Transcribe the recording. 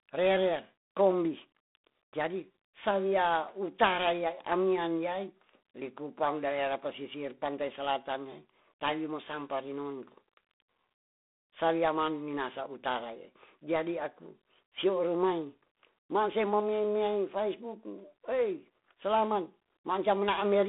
rerer kombi jadi sa wia utara angian yaai likupang daerah pesisir pantai selatan yai tawi mo sampari non ku saia mang minasa utara yai jadi aku sio rumai manse ma mia miai faisbuk ei selaman manca minaan mia